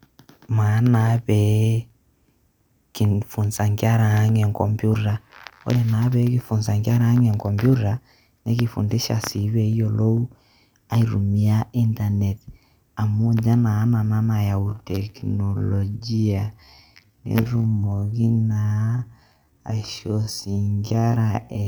Maa naa pee kifunza nkera aang' enkomputa. Ore naa pee kifunza nkera aang' enkomputa nekifundisha sii pee eyolou aitumia internet amu nye naa nana nayau teknolojia netumoki naa aisho sii nkera